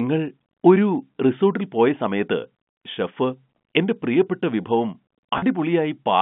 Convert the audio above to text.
ഞങ്ങൾ ഒരു റിസോട്ടിൽ പോയ സമയത്ത് ഷെഫ് എന്റെ പ്രിയപ്പെട്ട വിഭവം അടിപൊളിയായി